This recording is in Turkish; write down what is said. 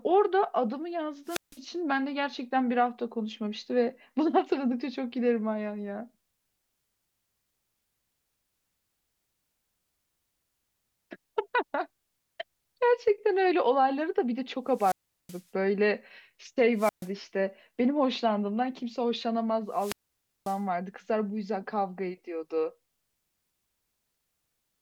orada adımı yazdığım için ben de gerçekten bir hafta konuşmamıştı ve bunu hatırladıkça çok gülerim Ayhan ya. Gerçekten öyle olayları da bir de çok Böyle şey işte benim hoşlandığımdan kimse hoşlanamaz vardı. Kızlar bu yüzden kavga ediyordu.